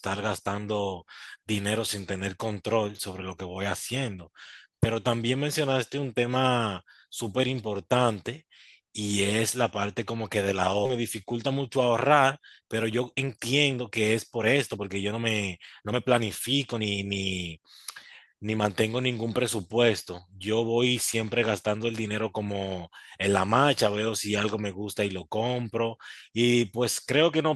estar gastando dinero sin tener control sobre lo que voy haciendo. Pero también mencionaste un tema súper importante y es la parte como que del ahorro. me dificulta mucho ahorrar, pero yo entiendo que es por esto, porque yo no me, no me planifico ni, ni, ni mantengo ningún presupuesto. Yo voy siempre gastando el dinero como en la marcha, veo si algo me gusta y lo compro. Y pues creo que no